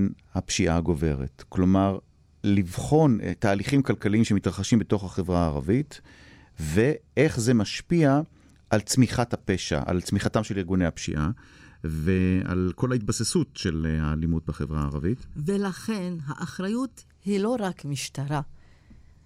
הפשיעה הגוברת. כלומר, לבחון אה, תהליכים כלכליים שמתרחשים בתוך החברה הערבית, ואיך זה משפיע על צמיחת הפשע, על צמיחתם של ארגוני הפשיעה, ועל כל ההתבססות של אה, האלימות בחברה הערבית. ולכן האחריות היא לא רק משטרה.